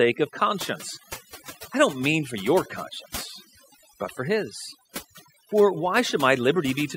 sake of conscience. I don't mean for your conscience but for his. For why should my liberty be